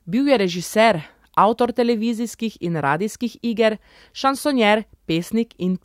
Bil je režiser, avtor televizijskih in radijskih iger, šansonjer, pesnik in